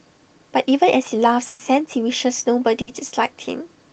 but even as he laughs I sense he wishes nobody disliked him